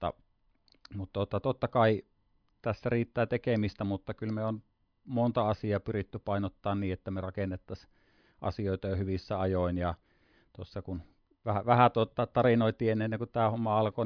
mutta tota, totta kai tässä riittää tekemistä, mutta kyllä me on monta asiaa pyritty painottaa niin, että me rakennettaisiin asioita jo hyvissä ajoin ja tuossa kun vähän, vähän tuota, tarinoitiin ennen kuin tämä homma alkoi,